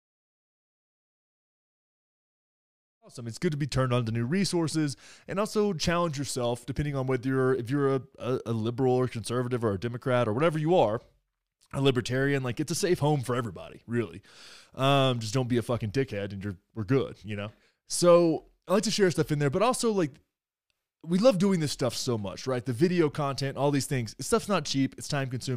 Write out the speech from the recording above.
That gets shared in there as well. Um, which is awesome. It's good to be turned on to new resources and also challenge yourself, depending on whether you're if you're a, a, a liberal or conservative or a Democrat or whatever you are a libertarian, like it's a safe home for everybody, really. Um, just don't be a fucking dickhead and you're we're good, you know? So I like to share stuff in there, but also like we love doing this stuff so much, right? The video content, all these things. Stuff's not cheap, it's time consuming.